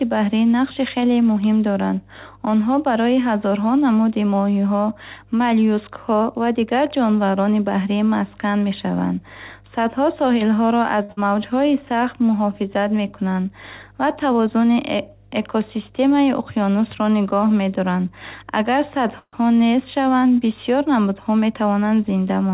баҳрӣ нақши хеле муҳим доранд. Онҳо барои ҳазорҳо намуди моҳиҳо, моллюскҳо ва дигар ҷонварони баҳрӣ маскан мешаванд. Саддҳо соҳилҳоро аз мавҷҳои сахт муҳофизат мекунанд ва тавозуни экосистемаи уқёнусро нигоҳ медоранд. Агар саддҳо нест шаванд, бисёр намудҳо метавонанд зинда